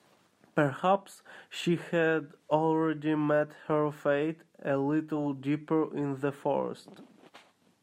Perhaps she had already met her fate a little deeper in the forest.